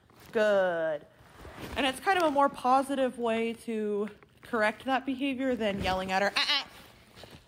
Good. And it's kind of a more positive way to correct that behavior than yelling at her. Ah,